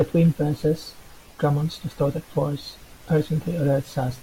Between verses, Drummond's distorted voice urgently alerts us